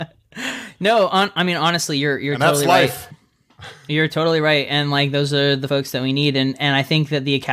no, on, I mean honestly, you're you're and totally right. You're totally right, and like those are the folks that we need, and and I think that the